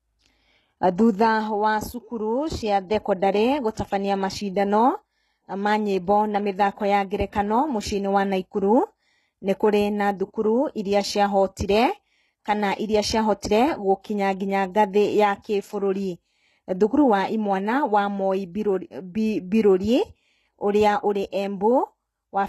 Thutha wa cukuru cia thekondarĩ gũtabania macindano ma nyĩmbo na mĩthaako ya ngerekano muciĩ-ini wa Naikuru, nĩkũrĩ na thukuru iria ciahotire, kana ciahotire gũkinya nginya ngathĩ ya gĩbũrũri. Thukuru wa imwana wa Moi Mbiruri ũrĩa ũrĩ Embu, wa